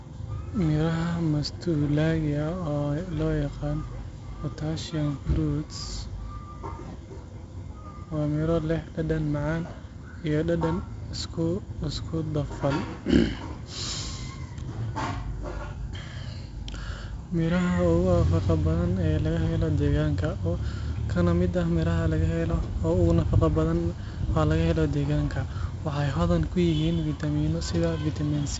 Midhaha masduulaagii, oo loo yaqaan passion fruit, waa miro leh dhadhan macaan iyo dhanaan isku dhafan, kana mid ah miraha ugu nafaqo badan ee laga helo deegaanka. Waxay hodan ku yihiin fitamiinno sida vitamin C